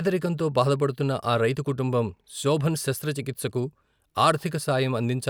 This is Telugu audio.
పేదరికంతో బాధపడుతున్న ఆ రైతు కుటుంబం, శొభన్ శస్త్ర చికిత్సకు, ఆర్థిక సాయం అందించాలని,